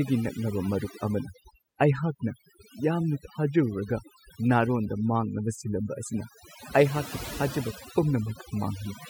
ꯅꯛꯅꯕ ꯃꯔꯨꯞ ꯑꯃꯅ ꯑꯩꯍꯥꯛꯅ ꯌꯥꯝꯅ ꯊꯥꯖꯔꯨꯔꯒ ꯅꯥꯔꯣꯟꯗ ꯃꯥꯡꯅꯕ ꯁꯤꯜꯂꯝꯕ ꯑꯁꯤꯅ ꯑꯩꯍꯥꯛꯀꯤ ꯊꯥꯖꯕ ꯄꯨꯝꯅꯃꯛ-ꯃꯥꯡꯍꯟꯈ꯭ꯔꯦ꯫